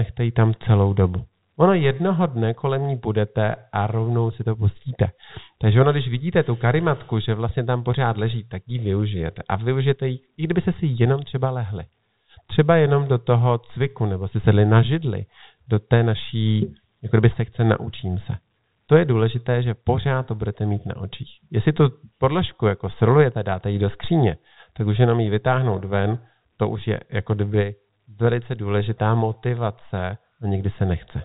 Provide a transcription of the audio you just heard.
nechte ji tam celou dobu. Ono jednoho dne kolem ní budete a rovnou si to pustíte. Takže ono, když vidíte tu karimatku, že vlastně tam pořád leží, tak ji využijete. A využijete ji, i kdyby se si jenom třeba lehli. Třeba jenom do toho cviku, nebo si sedli na židli, do té naší, jako kdyby sekce naučím se to je důležité, že pořád to budete mít na očích. Jestli tu podložku jako srolujete, dáte ji do skříně, tak už jenom ji vytáhnout ven, to už je jako kdyby velice důležitá motivace a nikdy se nechce.